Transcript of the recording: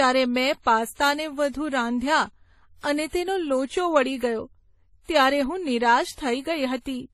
જ્યારે મેં પાસ્તાને વધુ રાંધ્યા અને તેનો લોચો વળી ગયો ત્યારે હું નિરાશ થઇ ગઈ હતી.